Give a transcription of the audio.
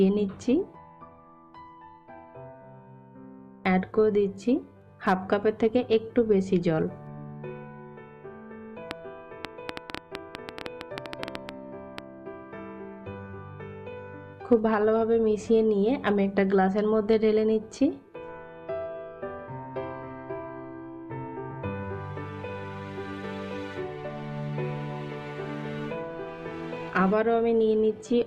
নিচ্ছি অ্যাড করে দিচ্ছি হাফ কাপের থেকে একটু বেশি জল খুব ভালোভাবে মিশিয়ে নিয়ে আমি একটা গ্লাসের মধ্যে ঢেলে নিচ্ছি আবারও আমি নিয়ে নিচ্ছি